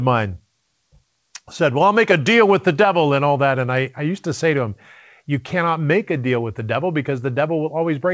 mine said, Well, I'll make a deal with the devil and all that. And I, I used to say to him, You cannot make a deal with the devil because the devil will always break